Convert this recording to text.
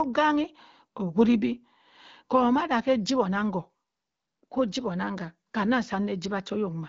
oganhi uwuri beh teuh mah atah ejibah enungho kuh ujip onengha kesa ejiwa cho oyok mma